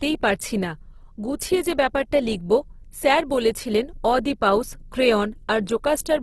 দিতেই পারছি না, গুছিয়ে যে ব্যাপারটা লিখবো, স্যার বলেছিলেন অয়দিপাউস, ক্রেওণ আর জোকাস্টার